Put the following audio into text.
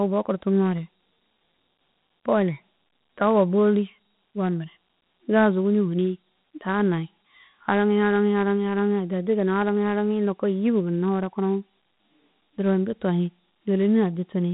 bo kurtumoore poli towa bôli gunumare gazu wîni fûni daha nayi halaŋi halaŋi halaŋi adda addi ginna halaŋi halaŋi nokoo îyi huma ginna nokoo furakinoo duro imbi toyi gîleni addi tuni